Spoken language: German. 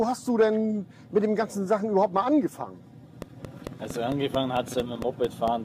hast du denn mit den ganzen Sachen überhaupt mal angefangen? Also angefangen hat es ja mit Moped fahren,